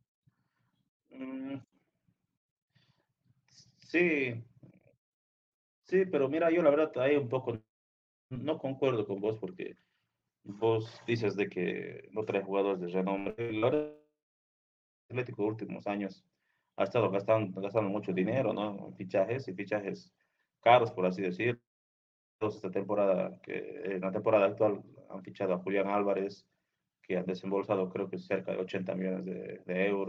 Mm, sí, sí, pero mira, yo la verdad ahí un poco no concuerdo con vos porque Vos dices de que no trae jugadores de renombre. y La verdad, Atlético de últimos años ha estado gastando, gastando mucho dinero, ¿no? En fichajes y fichajes caros, por así decirlo. lejos, esta temporada, que en la temporada actual han fichado a Julián Álvarez, que han desembolsado creo que cerca de 80 millones de, de